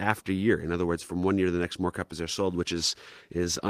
after year. In other words, from one year to the next, more copies are sold, which is is